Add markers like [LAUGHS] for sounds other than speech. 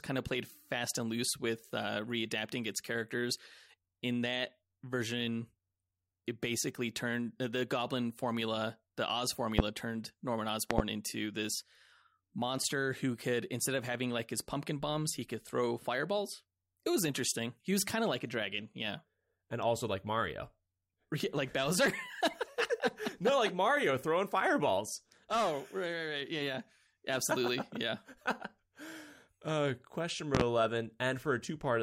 kind of played fast and loose with uh, readapting its characters. In that version, it basically turned the Goblin formula, the Oz formula, turned Norman Osborn into this monster who could instead of having like his pumpkin bombs, he could throw fireballs. It was interesting. He was kind of like a dragon, yeah, and also like Mario, [LAUGHS] like Bowser. [LAUGHS] no, like Mario throwing fireballs. Oh, right, right, right. Yeah, yeah. Absolutely. Yeah. [LAUGHS] uh, question number 11, and for a two parter